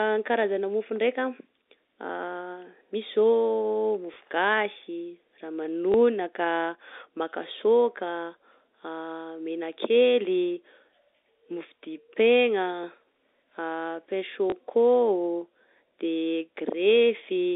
Karazana mofo ndraiky misy zô mofo gasy, ramanonaka, makasaoka, menakely, mofo dipegna pain choco, de grefy.